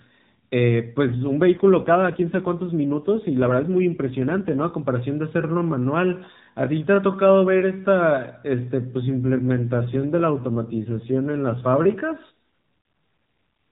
eh, pues un vehículo cada quién sabe cuántos minutos y la verdad es muy impresionante, ¿no? A comparación de hacerlo manual. ¿A ti te ha tocado ver esta, este, pues, implementación de la automatización en las fábricas?